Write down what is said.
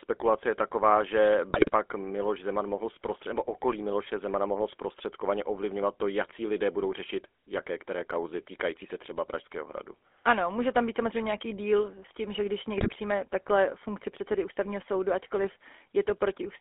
spekulace je taková, že by pak Miloš Zeman mohl zprostředkovat, nebo okolí Miloše Zemana mohlo zprostředkovaně ovlivňovat to, jaký lidé budou řešit jaké které kauzy týkající se třeba Pražského hradu. Ano, může tam být samozřejmě nějaký díl s tím, že když někdo přijme takhle funkci předsedy ústavního soudu, ačkoliv je to protiústavní,